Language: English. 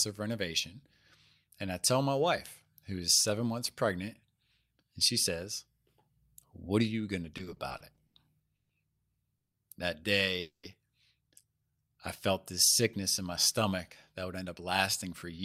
renovation. And I tell my wife, who is seven months pregnant, and she says, What are you going to do about it? That day, I felt this sickness in my stomach that would end up lasting for